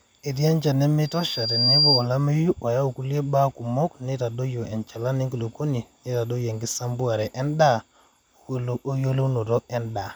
etii enchan nemeitosha tenebo olameyu oyau okulie baa kumok naitadoyio enchalan enkuluponi naitadoyio enkisampuare edaa tenebo o welaunoto edaa